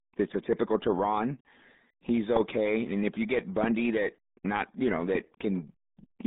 it's a typical Teheran, he's okay. And if you get Bundy that not, you know, that can,